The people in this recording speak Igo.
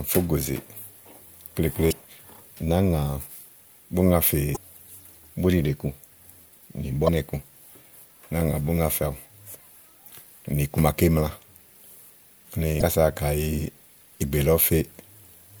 fɛ́ ògòzè klekle nàáa ŋà búya fè búɖìɖe ku, nì bɔ̀nɛ̀ ku ì nàáa ŋà búya fè awu nì iku maké mla úni kayi ìgbè lɔ ɔ̀ɔ́ fe